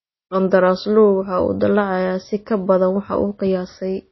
Qandaraasluhu waxa uu dalacayaa si ka badan waxa uu qiyaasay.